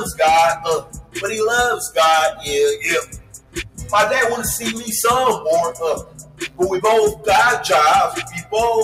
God, uh, but he loves God, yeah, yeah. My dad wanna see me some more, uh, but we both got jobs, we both